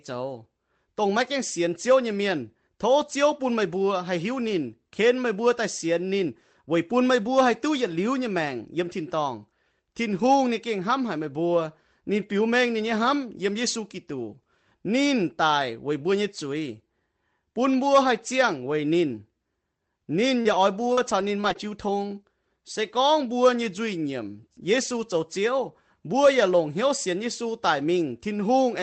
châu tông mai kênh xiên chiếu như miền thô chiếu bùn mai bùa hải hiu nín khen mai bùa tại xiên nín vậy bùn mai bùa hải tu yết liu như mèng yếm thiên tòng thiên hung ni kênh hâm hải mai bùa nín biểu mèng nín như hâm, yếm giêsu kitô nín tài vậy bùa như chuối bùn bùa hải chiang vậy nín nín ya oi bùa cha nín mai chiu thông sẽ có bùa như duy nhiệm Giêsu châu chiếu bùa ya lòng hiếu xiên Giêsu tại mình thiên hung em